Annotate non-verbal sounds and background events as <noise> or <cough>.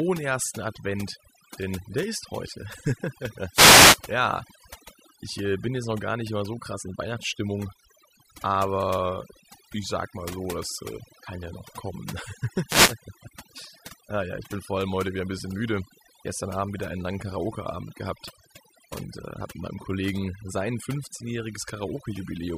ersten Advent, denn der ist heute. <laughs> ja, ich äh, bin jetzt noch gar nicht immer so krass in Weihnachtsstimmung, aber ich sag mal so, das äh, kann ja noch kommen. <laughs> ja, ja, ich bin vor allem heute wieder ein bisschen müde. Gestern Abend wieder einen langen Karaoke-Abend gehabt und äh, habe mit meinem Kollegen sein 15-jähriges Karaoke-Jubiläum